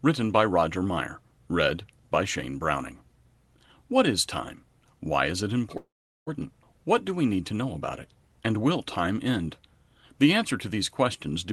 written by Roger Meyer, read by Shane Browning. What is time? Why is it important? What do we need to know about it? And will time end? The answer to these questions